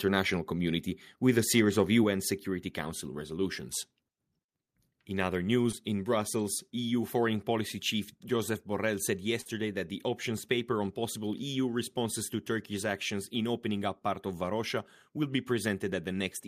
international community with a series of UN Security Council resolutions. In other news, in Brussels, EU Foreign Policy Chief Josep Borrell said yesterday that the options paper on possible EU responses to Turkey's actions in opening up part of Varosha will be presented at the next